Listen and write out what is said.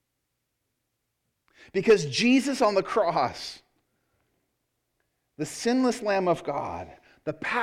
Because Jesus on the cross, the sinless Lamb of God, the